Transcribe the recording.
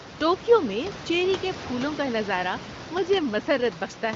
Tokyo میں cherry کے پھولوں کا نظارہ مجھے مسرت بخشتا